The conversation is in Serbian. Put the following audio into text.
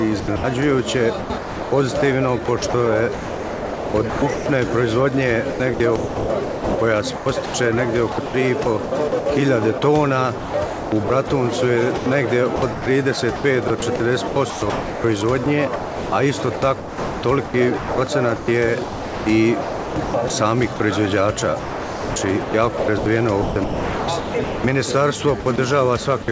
iznenađujuće pozitivno, pošto je od ukupne proizvodnje negde oko, koja se postiče negde oko 3,5 hiljade tona, u Bratuncu je negde od 35 do 40% proizvodnje, a isto tako toliki procenat je i samih proizvođača. Znači, jako je razvijeno ovde malinarstvo. Ministarstvo podržava svake